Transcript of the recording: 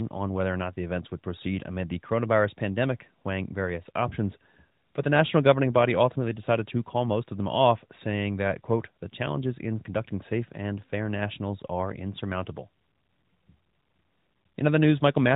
on whether or not the events would proceed amid the coronavirus pandemic, weighing various options, but the national governing body ultimately decided to call most of them off, saying that, quote, the challenges in conducting safe and fair nationals are insurmountable. In other news, Michael